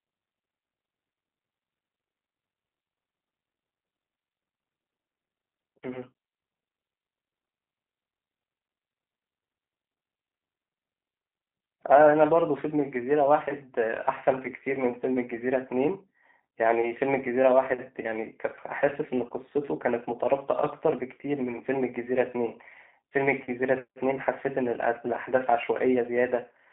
مم. انا برضو فيلم الجزيرة واحد آه، احسن بكتير من فيلم الجزيرة اتنين يعني فيلم الجزيرة واحد يعني كنت حاسس إن قصته كانت مترابطة أكتر بكتير من فيلم الجزيرة اتنين فيلم الجزيرة اتنين حسيت إن الأ- الأحداث عشوائية زيادة